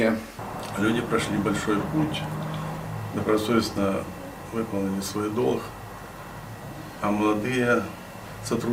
Люди прошли большой путь, добросовестно выполнили свой долг, а молодые